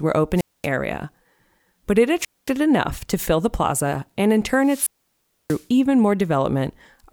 were open area. But it attracted enough to fill the plaza, and in turn, even more development